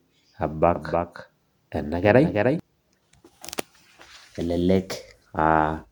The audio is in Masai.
abak ena kerai, elelek ah